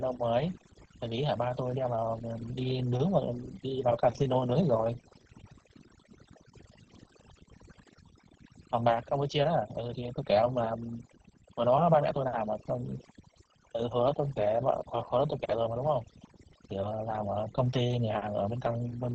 đâu mà ấy tại vì hả ba tôi đem vào ờ, đi nướng mà đi vào casino nướng hết rồi bằng bạc Campuchia đó ừ thì tôi kể ông là hồi đó ba mẹ tôi làm mà Còn- ừ, hồi đó tôi kể hồi, hồi đó tôi kể rồi mà đúng không thì ờ, làm ở công ty người Hàn ở bên Campuchia